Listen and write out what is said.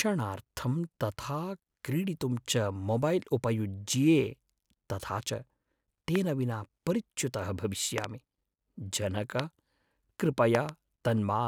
शिक्षणार्थं तथा क्रीडितुं च मोबैल् उपयुज्ये तथा च तेन विना परिच्युतः भविष्यामि, जनक। कृपया तन्मा